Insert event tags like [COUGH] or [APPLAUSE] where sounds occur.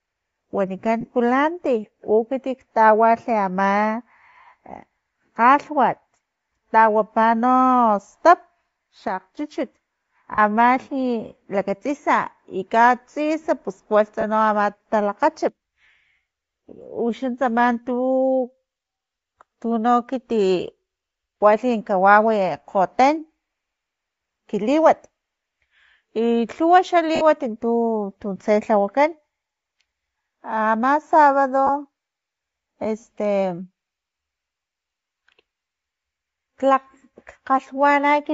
wanikan kulanti u ekit tawalh ama kgalhwat, tawapa no stap xa akgchuchut amalhi laka tsisa i katsis pus kualhi no ama talakgachup uxan tsamalh tu tu no ekit kualhi kawau kgotan ki liwat i lhuwa xa liwat tu tse hlawakan ama sabado "este" [HESITATION] tlakg kgalhwana ekit